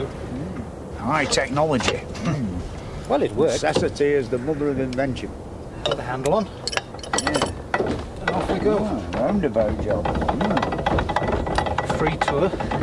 Mm. High technology. Mm. Well, it works. Necessity is the mother of invention. Put the handle on. Yeah. And off we go. Oh, roundabout job. Mm. Free tour.